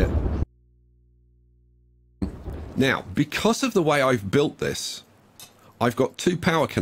now, because of the way I've built this, I've got two power